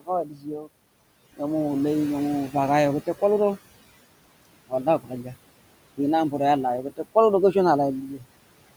mafaga dishijo urigau ngamu baga yo gəte kol gudo wallai əkulya diu mamu dudo yallayo gəte kat gudo hausho namal dija